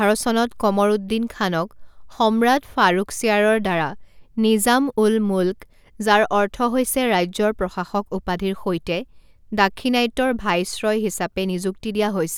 চনত কমৰ উদ্দিন খানক সম্ৰাট ফাৰুখছিয়াৰৰ দ্বাৰা নিজাম উল মুল্‌ক যাৰ অৰ্থ হৈছে ৰাজ্যৰ প্ৰশাসক উপাধিৰ সৈতে দাক্ষিণাত্যৰ ভাইছৰয় হিচাপে নিযুক্তি দিয়া হৈছিল।